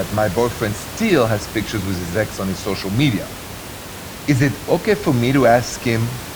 that my boyfriend still has pictures with his ex on his social media. Is it okay for me to ask him